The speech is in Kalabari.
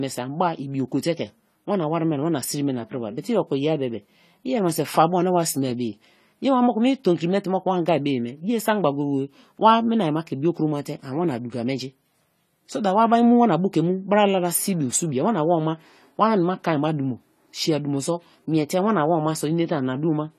menise an ba ibi o kowo te ke wani wari be na. wana siri ne na priba but i okon ye-a bebe. ereba menise fa bu ani wa sme be-e. ye-wa moku me tomkri me te moku wa anga bei me. ye sangba go-go-e wa minai ma ke bio kroma te ani wana duka menji so that wa bra wana bu ke mu bra lala sin bu su bia. wana awoma wa ena kon ba dumo shei dumo so miete wana-woma bo inete ana dumo ma.